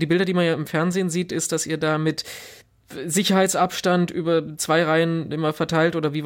die Bilder, die man ja im Fernsehen sieht, ist, dass ihr da mit Sicherheitsabstand über zwei Reihen immer verteilt oder wie